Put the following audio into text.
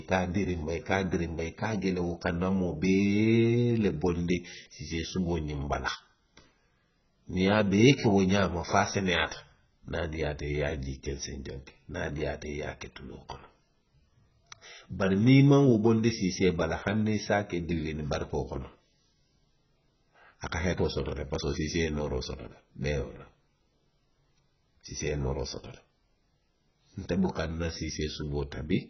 i ka a dirinba. i ka a dirinba, i ka a dirinba; i ka a je le wo ka namoo bee le bondi siisee suboo ňiŋ bala. Niŋ i ye a bee ke wo ňaama fo a seneyaata. niŋ a diiyaata i ye i ye a jii kenseŋ jonki., niŋ a diiyaata i ye, i ye a ke tuloo kono. bari niŋ i maŋ wo bondi siisee bala. hani i se a ke duwiliini barigoo kono. a ka hetoo soto le. parisiko siisee ye nooroo soto le mee, sisee ye nooroo soto le. Nte buka nna siisee suboo tabi.